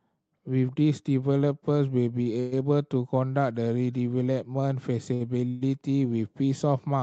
with this developer will be able to conduct the redevelopment feasibility with peace of